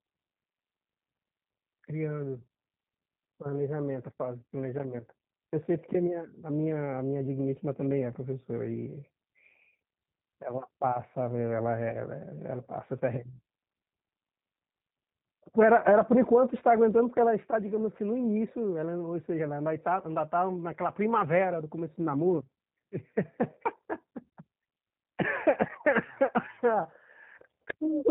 Criando planejamento, a fase de planejamento. Eu sei porque a minha, a minha, a minha digníssima também é professora e ela passa, velho, ela, é- ela, é- ela passa terreno. Tipo, Ela, ela, por enquanto, está aguentando porque ela está, digamos assim, no início, ela, ou seja, ela ainda está, ainda tá naquela primavera do começo do namoro.